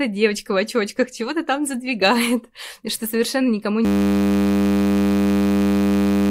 девочка в очочках, чего-то там задвигает, что совершенно никому не деньги